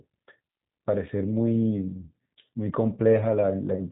parecer muy, muy compleja la, la